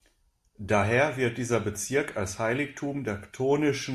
Daher wird dieser Bezirk als Heiligtum der chthonischen